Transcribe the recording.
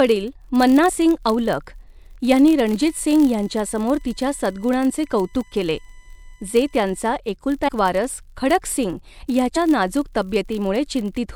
वडील, मन्ना सिंग औलख ह्यांनी रणजीत सिंग ह्यांच्यासमोर तिच्या सद्गुणांचे कौतुक केले, जे त्यांचा एकुलता एक वारस खडक सिंग ह्याच्या नाजुक तब्येतीमुळे चिंतित